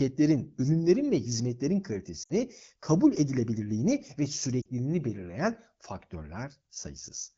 şirketlerin, ürünlerin ve hizmetlerin kalitesini, kabul edilebilirliğini ve sürekliliğini belirleyen faktörler sayısız.